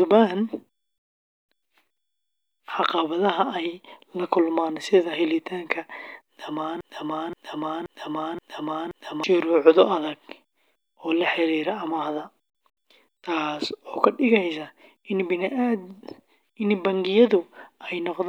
gudbaan caqabadaha ay la kulmaan sida helitaanka dammaanad shuruudo adag oo la xiriira amaahda; taas oo ka dhigaysa in bangiyadu ay noqdaan